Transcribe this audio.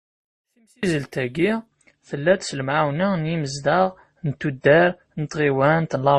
Timsizzelt-agi, tella-d s lemɛawna n yimezdaɣ n tuddar n tɣiwant n